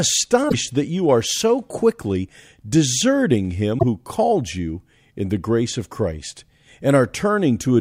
astonished that you are so quickly deserting him who called you in the grace of Christ and are turning to a